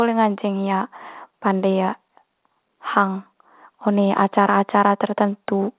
kole nganceng hia pande hang one acara acara tertentu,